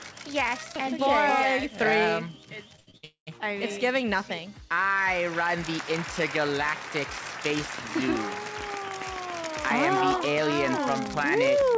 yes. And four, yes. three. Um, it's, me. I mean, it's giving nothing. I run the intergalactic space zoo. I am the alien from planet